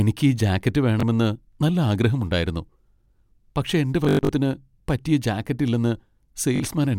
എനിക്ക് ഈ ജാക്കറ്റ് വേണമെന്ന് നല്ല ആഗ്രഹമുണ്ടായിരുന്നു പക്ഷേ എന്റെ വലിപ്പത്തിന് പറ്റിയ ജാക്കറ്റ് ഇല്ലെന്ന് സെയിൽസ് മാൻ